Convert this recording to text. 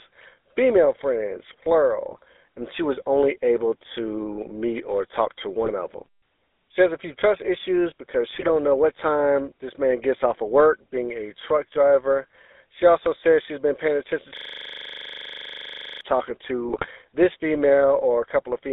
female friends, plural and she was only able to meet or talk to one of them. She has a few trust issues because she don't know what time this man gets off of work being a truck driver. She also says she's been paying attention to talking to this female or a couple of